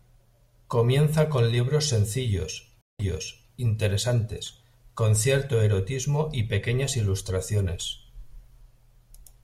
Comienza con libros sencillos, interesantes, con cierto erotismo y pequeñas ilustraciones.